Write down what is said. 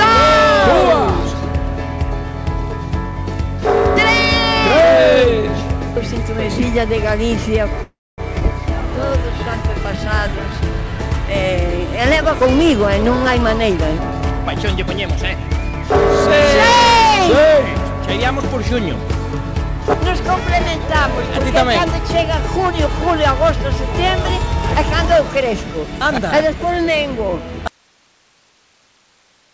¡Dos! ¡Dos! ¡Tres! ¡Tres! Ilha de Galicia. todos os antepasados, eh, eleva comigo, eh, non hai maneira. Eh. Paixón lle poñemos, eh? ¡Sí! ¡Sí! ¡Sí! ¡Sí! por junio. Nos complementamos, porque cando chega junio, julio, agosto, setembre, é cando eu cresco. Anda. E despois nengo.